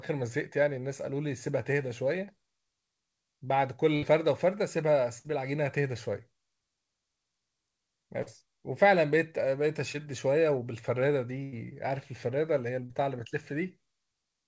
ما زهقت يعني الناس قالوا لي سيبها تهدى شويه بعد كل فرده وفرده سيبها سيب العجينه تهدى شويه بس وفعلا بقيت بقيت اشد شويه وبالفراده دي عارف الفراده اللي هي البتاع اللي بتلف دي